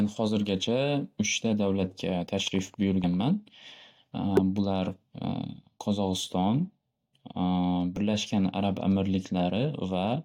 xozirgacha uchta davlatga tashrif buyurganman. Bular Qozog'iston, Birlashgan Arab amirliklari va